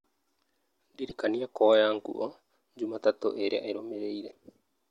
ndĩrikania kuoya nguo jumatatũ ĩrĩa ĩrũmĩrĩire